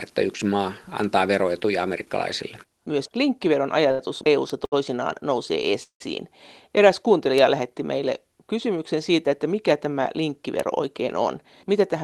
että yksi maa antaa veroetuja amerikkalaisille. Myös linkkiveron ajatus EU-ssa toisinaan nousee esiin. Eräs kuuntelija lähetti meille kysymyksen siitä, että mikä tämä linkkivero oikein on. Mitä tähän